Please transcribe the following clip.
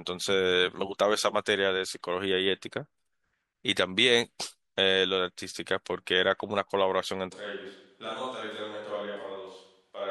Entonces, me gustaba esa materia de psicología y ética y también eh, lo de artística, porque era como una colaboración entre ellos. La nota literalmente valía para dos, para